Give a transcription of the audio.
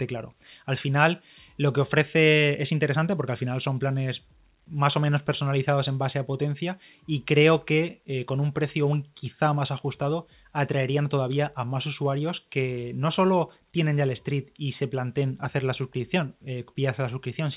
claro. Al final lo que ofrece es interesante porque al final son planes más o menos personalizados en base a potencia y creo que eh, con un precio aún quizá más ajustado atraerían todavía a más usuarios que no solo tienen ya el Street y se planteen hacer la suscripción, eh, la suscripción,